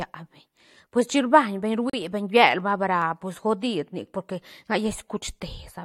llabeñ pues chin rbaiñ beñ rhui beñ yël vabra pues godic nic porque gaíes kuch te sa